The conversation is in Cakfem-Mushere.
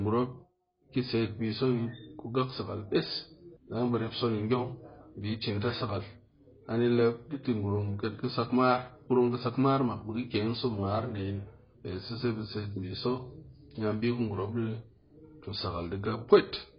ngurum mop ki set ngak sakal dang ka naa rep so ni dyon, biso bi cin ta sakal kat ka kurum ka sak mar mak be ka ken so nde ni pe seise ngurum mop di tu sakal ka biso pwet.